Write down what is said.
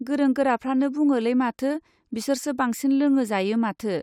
गोरों गोराफ्रानो बुङोलै माथो बिसोरसो बांसिन लोङो जायो माथो.